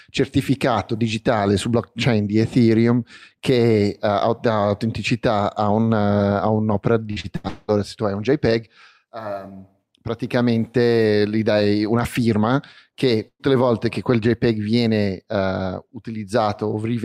certificato digitale su blockchain di Ethereum che uh, dà autenticità a, un, uh, a, un'opera digitale. Allora se tu hai un JPEG, um, praticamente gli dai una firma che tutte le volte che quel JPEG viene uh, utilizzato o